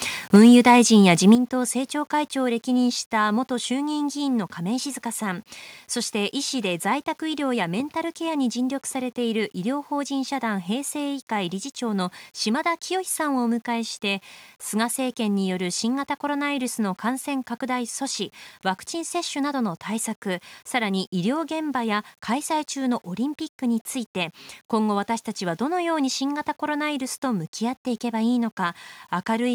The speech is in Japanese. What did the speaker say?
運輸大臣や自民党政調会長を歴任した元衆議院議員の亀井静香さん、そして医師で在宅医療やメンタルケアに尽力されている医療法人社団平成委員会理事長の島田清さんをお迎えして、菅政権による新型コロナウイルスの感染拡大阻止、ワクチン接種などの対策、さらに医療現場や開催中のオリンピックについて、今後私たちはどのようように新型コロナウイルスと向き合っていけばいいのか、明るい